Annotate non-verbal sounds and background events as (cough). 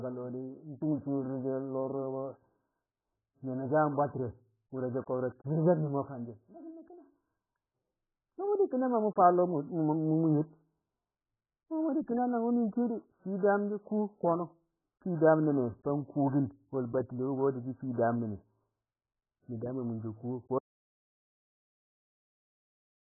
lo̱o̱ nkung sur di̱ nye̱ lo̱o̱ du̱ro̱ ko̱ nyeme she̱ a bwatti̱re̱ wu̱r re̱ ko̱rọ ti̱rke̱l nƴeme fanshe̱ naki̱n ne̱ ki̱na. Ma mu̱ ki̱na ma mu̱ faa lo̱ mu̱ (unintelligible) nyed, ma mu̱ di̱ ki̱na nangwu̱ mi̱ kiye de̱ fii daam she̱ kuwo ko̱nu̱n. fii daam ne̱ fang kuwoḵi̱n we̱l Batile wu̱ko̱ di̱ shi̱ fii daam ne̱ me̱, mi̱ daam munsho